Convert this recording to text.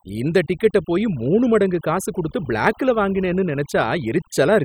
இந்த டிக்கெட்டை போயி மூணு மடங்கு காசு குடுத்து பிளாக்ல வாங்கினேன்னு நினைச்சா எரிச்சலா